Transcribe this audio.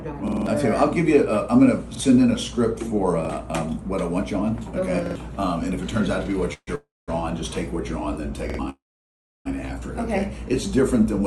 well, sure. I tell you, I'll give you. i am going to send in a script for uh, um, what I want you on. Okay, mm-hmm. um, and if it turns out to be what you're on, just take what you're on, then take mine after. Okay, okay. it's different than